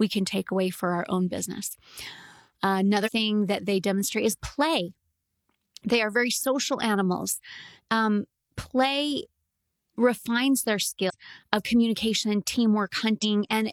we can take away for our own business. another thing that they demonstrate is play. They are very social animals. Um, play refines their skills of communication, teamwork, hunting, and it